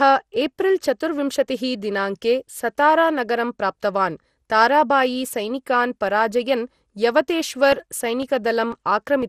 April चतुर्विंशतिः दिनाङ्के सतारा नगरं प्राप्तवान्, ताराबाई सैनिकान् पराजयन् यवतेश्वर सैनिकदलम् आक्रमितवान्।